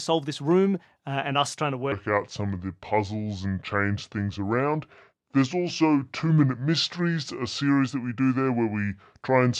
solve this room uh, and us trying to work out some of the puzzles and change things around. There's also Two Minute Mysteries, a series that we do there where we try and